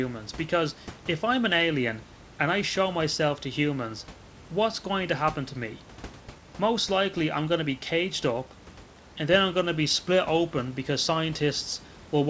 humans because if I'm an alien and I show myself to humans, what's going to happen to me? most likely I'm going to be caged up and then I'm going to be split open because scientists will